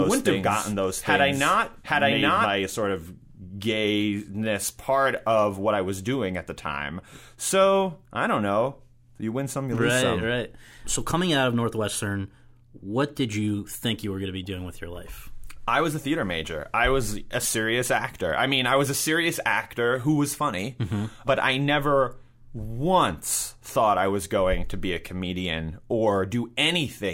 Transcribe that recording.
wouldn't have gotten those things had I not made my sort of gayness part of what I was doing at the time. So I don't know. You win some, you lose right, some. Right, right. So coming out of Northwestern what did you think you were going to be doing with your life? I was a theater major. I was a serious actor. I mean, I was a serious actor who was funny, mm-hmm. but I never once thought I was going to be a comedian or do anything